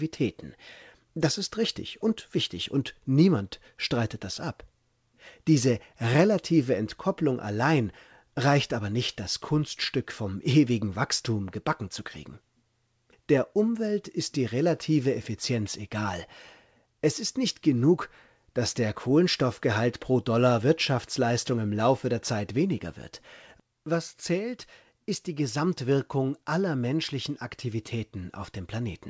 Aktivitäten. Das ist richtig und wichtig und niemand streitet das ab. Diese relative Entkopplung allein reicht aber nicht, das Kunststück vom ewigen Wachstum gebacken zu kriegen. Der Umwelt ist die relative Effizienz egal. Es ist nicht genug, dass der Kohlenstoffgehalt pro Dollar Wirtschaftsleistung im Laufe der Zeit weniger wird. Was zählt, ist die Gesamtwirkung aller menschlichen Aktivitäten auf dem Planeten.